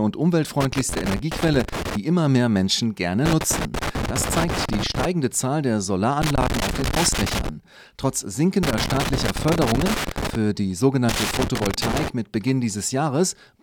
und umweltfreundlichste Energiequelle, die immer mehr Menschen gerne nutzen. Das zeigt die steigende Zahl der Solaranlagen auf den Hausdächern. Trotz sinkender staatlicher Förderungen für die sogenannte Photovoltaik mit Beginn dieses Jahres